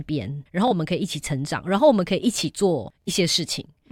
边，然后我们可以一起成长，然后我们可以一起做些事情。